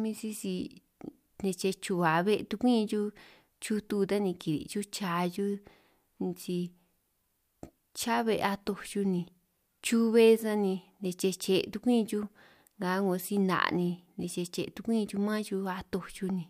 min sisi nej chej chuhua be' tukumin xuj chutu ta ni kiri' xuj cha xuj, si chá be' atoj xuj ni chube sani ne' chej che' tukumin xuj nga 'ngo si 'na' ni ne' chej tukumin xuj mán xuj atoj xuj ni,